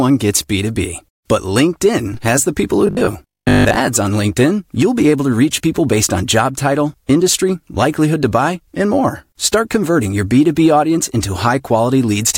gets B2B, but LinkedIn has the people who do. And with ads on LinkedIn, you'll be able to reach people based on job title, industry, likelihood to buy, and more. Start converting your B2B audience into high quality leads